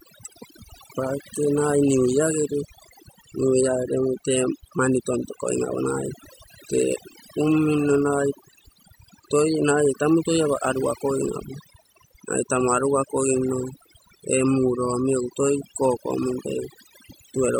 paake, nagai new year gere, new year tee mani tontokoing apo, mu nagai, tee ung minno nagai, ee tamu toi anarukogin apoi nagai tamu arukogimo e muro-omi egu toi kokomun toi twelve